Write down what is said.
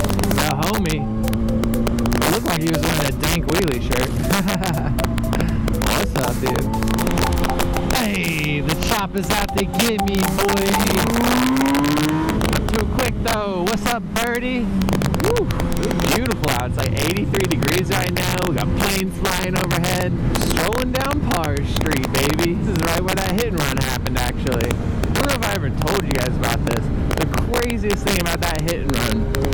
the homie. It looked like he was wearing a dank wheelie shirt. What's up, dude? Hey, the chopper's out to get me, boy. I'm too quick, though. What's up, birdie? beautiful out. It's like 83 degrees right now. We got planes flying overhead. Strolling down Parr Street, baby. This is right where that hit and run happened, actually. I don't know if I ever told you guys about this. The craziest thing about that hit and run,